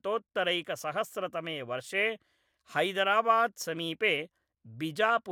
वर्षे हैदराबाद्समीपे बिजापुरे